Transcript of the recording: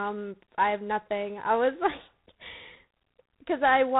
I'm I have nothing. I was like because I